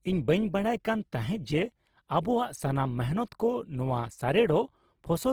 ᱤᱧ ᱵᱟᱹᱧ ᱵᱟᱰᱟᱭ ᱠᱟᱱ ᱛᱟᱦᱮᱜ ᱡᱮ ᱟᱵᱚᱣᱟᱜ ᱥᱟᱱᱟᱢ ᱢᱤᱱᱦᱟᱹᱛ ᱠᱚ ᱱᱚᱣᱟ ᱥᱟᱨᱮᱲᱚᱜ ᱯᱷᱚᱥᱚᱞ